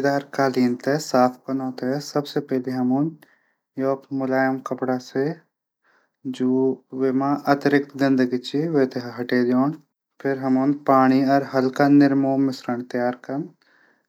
कालीन थै साफ कनो थै सबसे पैली हमन। मुलायम कपडा से जू वेमा अतिरिक्त कपडा से अतिरिक्त गंदगी हटै दिण। फिर पाणी और हल्का निरमाओ मिश्रण तैयार कन